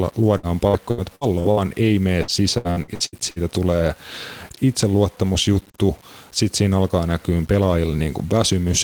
luodaan paikkoja, mutta pallo vaan ei mene sisään ja sitten siitä tulee itseluottamusjuttu, sitten siinä alkaa näkyä pelaajille niin kuin väsymys,